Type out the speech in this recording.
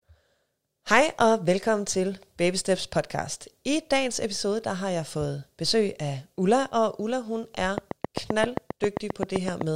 Hej og velkommen til Baby Steps podcast. I dagens episode, der har jeg fået besøg af Ulla, og Ulla hun er knalddygtig på det her med